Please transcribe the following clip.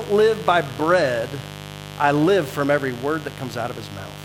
live by bread, I live from every word that comes out of his mouth.